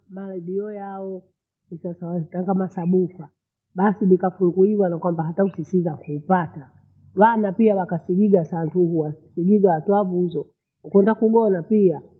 maliboyao kutoka hoo, kutoka masabufa basi nikafungulia lokamba hata ukisiva eti epata. Wana pia wakasiviga wasaa kuriayathi kuvuva twavuzo kwenda kugona pia,